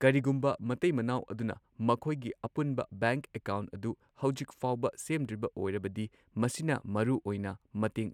ꯀꯔꯤꯒꯨꯝꯕ ꯃꯇꯩ ꯃꯅꯥꯎ ꯑꯗꯨꯅ ꯃꯈꯣꯏꯒꯤ ꯑꯄꯨꯟꯕ ꯕꯦꯡꯛ ꯑꯦꯀꯥꯎꯟꯠ ꯑꯗꯨ ꯍꯧꯖꯤꯛ ꯐꯥꯎꯕ ꯁꯦꯝꯗ꯭ꯔꯤꯕ ꯑꯣꯏꯔꯕꯗꯤ ꯃꯁꯤꯅ ꯃꯔꯨꯑꯣꯏꯅ ꯃꯇꯦꯡ